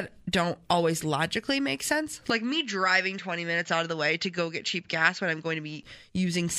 that don't always logically make sense. Like me driving 20 minutes out of the way to go get cheap gas when I'm going to be using